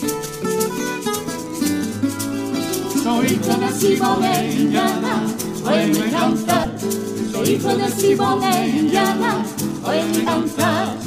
hijo de Siboney, voy a cantar. Soy hijo de Siboney, voy a cantar.